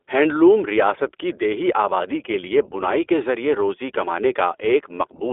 handloom ریاست کی دیہی آبادی کے لیے بُنائی کے ذریعے روزی کمانے کا ایک مقبول